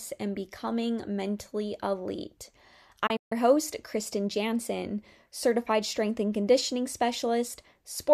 and becoming mentally elite. I'm your host, Krysten Janzen, certified strength and conditioning specialist, sports